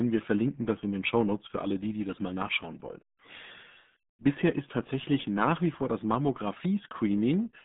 Wir verlinken das in den Show Notes für alle die, die das mal nachschauen wollen. Bisher ist tatsächlich nach wie vor das Mammographie-Screening